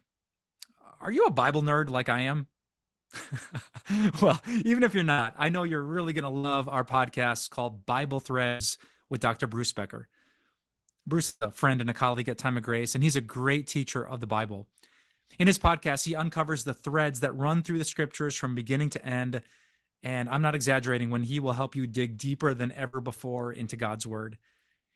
Are you a Bible nerd like I am? well, even if you're not, I know you're really going to love our podcast called Bible Threads with Dr. Bruce Becker. Bruce is a friend and a colleague at Time of Grace, and he's a great teacher of the Bible. In his podcast, he uncovers the threads that run through the scriptures from beginning to end. And I'm not exaggerating when he will help you dig deeper than ever before into God's Word.